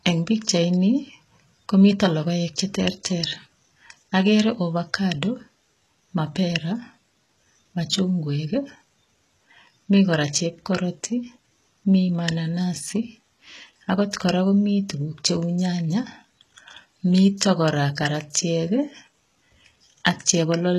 Eng pichaini, komito logoek che terter. Agere avocado, mapera, machungwek ii, mi kora chepkoroti, mi mananasi akot kora komi tuguk cheu nyanya, mito kora karatiek ak chebololet